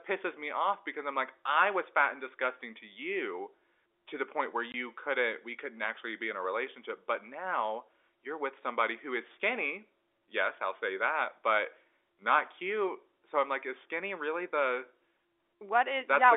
pisses me off because I'm like, I was fat and disgusting to you to the point where you couldn't, we couldn't actually be in a relationship, but now you're with somebody who is skinny. Yes, I'll say that, but not cute. So I'm like, is skinny really the what is That's yeah,